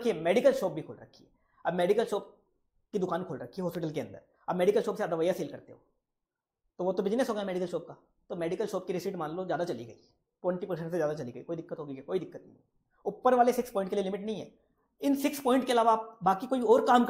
रखी है medical shop भी खोल रखी है अब मेडिकल शॉप की दुकान खोल रखी है हॉस्पिटल के अंदर अब मेडिकल शॉप से आप दवाइयाँ सेल करते हो तो वो तो बिजनेस हो गया मेडिकल शॉप का तो मेडिकल शॉप की रिसीट मान लो ज़्यादा चली गई ट्वेंटी परसेंट से ज़्यादा चली गई कोई दिक्कत होगी कोई दिक्कत नहीं ऊपर वाले सिक्स पॉइंट के लिए लिमिट नहीं है इन सिक्स पॉइंट के अलावा आप बाकी कोई और काम